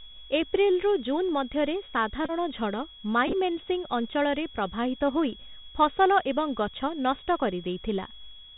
ଏପ୍ରିଲ୍‌ରୁ June ମଧ୍ୟରେ ସାଧାରଣ ଝଡ଼ ମାଇମେନ୍‌ସିଂ ଅଞ୍ଚଳରେ ପ୍ରବାହିତ ହୋଇ ଫସଲ ଏବଂ ଗଛ ନଷ୍ଟ କରିଦେଇଥିଲା ।